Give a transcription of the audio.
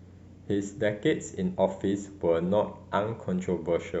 his decades in office were not uncontroversial